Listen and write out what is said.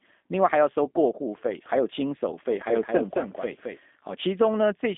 另外还要收过户费，还有经手费，还有证管费。好，其中呢，这